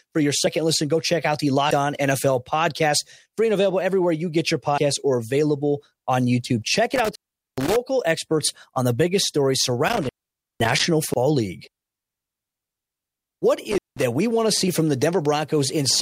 For your second listen, go check out the Locked On NFL podcast, free and available everywhere you get your podcast or available on YouTube. Check it local experts on the biggest stories surrounding National Football League. What is that we want to see from the Denver Broncos in